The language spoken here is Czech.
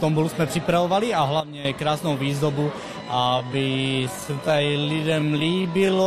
tombolu jsme připravovali a hlavně krásnou výzdobu, aby se tady lidem líbilo